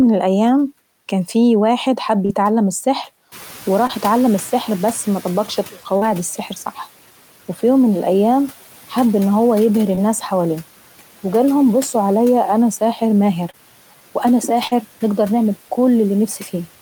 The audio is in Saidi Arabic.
من الأيام كان في واحد حب يتعلم السحر، وراح يتعلم السحر بس مطبقش قواعد السحر صح. وفي يوم من االايام حب ان هو يبهر الناس حواليه، فقالهم بصوا عليا انا ساحر ماهر ، وانا ساحر نقدر نعمل كل اللي نفسي فيه.